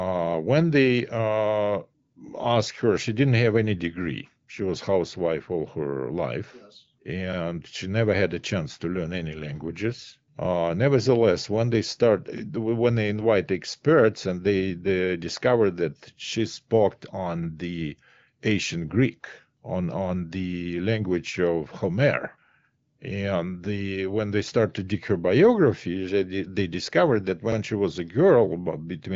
Uh, when they uh, asked her, she didn't have any degree. She was housewife all her life, yes. and she never had a chance to learn any languages. Uh, nevertheless, when they start, when they invite experts, and they, they discover that she spoke on the ancient Greek, on on the language of Homer, and the, when they started to dig her biography, they, they discovered that when she was a girl, between